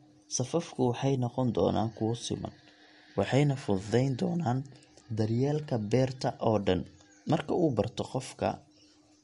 safafku waxay noqon doonaan kuwo siman, waxayna fududayn doonaan daryeelka beerta oo dhan. Marka uu barto, qofku